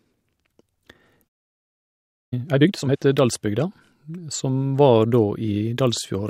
ei bygd som heter Dalsbygda, som var da i Dalsfjorden